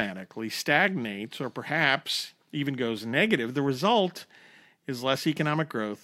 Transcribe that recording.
dramatically, stagnates, or perhaps even goes negative, the result is less economic growth